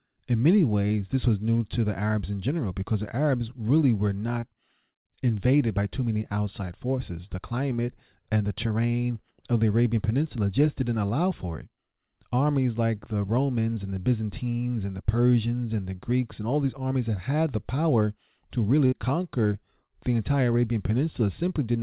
In many ways, this was new to the Arabs in general because the Arabs really were not invaded by too many outside forces. The climate and the terrain of the Arabian Peninsula just didn't allow for it. Armies like the Romans and the Byzantines and the Persians and the Greeks and all these armies that had the power to really conquer the entire Arabian Peninsula simply did